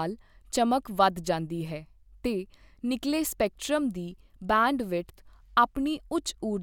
ਨਾਲ ਚਮਕ ਵਧ ਜਾਂਦੀ ਹੈ ਤੇ ਨਿੱਕਲੇ ਸਪੈਕਟ੍ਰਮ ਦੀ ਬੈਂਡਵਿਡਥ ਆਪਣੀ ਉੱਚ